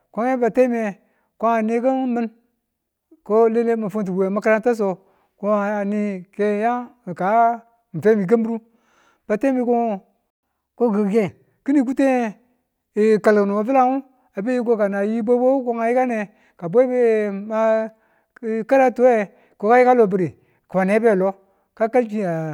nge ye batemi ko nikin mi̱n ko lini ng mi̱n funtu bwi we makaranta so ko a nike ng ya ka femi kambi̱ru batemi ko ko ki̱ke ki̱nin kutenge kalkunung we fi̱lan a be ko ka nayi bwe bwewu ko a yikange, ka bwe a ya ma ko ka yika lobi̱ri ko ne belo kan kalchiye